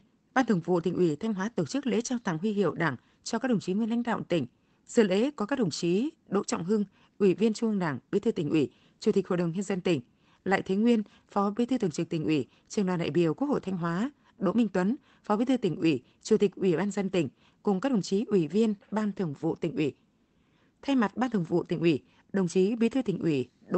Ban Thường vụ Tỉnh ủy Thanh Hóa tổ chức lễ trao tặng huy hiệu Đảng cho các đồng chí nguyên lãnh đạo tỉnh. Dự lễ có các đồng chí Đỗ Trọng Hưng, Ủy viên Trung ương Đảng, Bí thư tỉnh ủy, Chủ tịch Hội đồng nhân dân tỉnh, Lại Thế Nguyên, Phó Bí thư Thường trực tỉnh ủy, Trường đoàn đại biểu Quốc hội Thanh Hóa, Đỗ Minh Tuấn, Phó Bí thư tỉnh ủy, Chủ tịch Ủy ban dân tỉnh cùng các đồng chí ủy viên Ban Thường vụ tỉnh ủy. Thay mặt Ban Thường vụ tỉnh ủy, đồng chí Bí thư tỉnh ủy Đỗ